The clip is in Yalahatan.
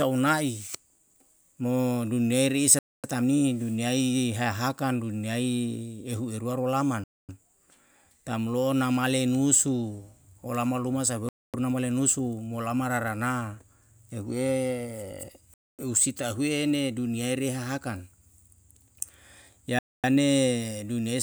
una'i mo dunyai re isa tamni dunyai he haka dunyai ehu erua rolaman, tamlo'o na male nusu olama luma sae heru nama lae nusu molama rarana ehu'e eusi tahue ne dunyai re hahakan. yane dunyai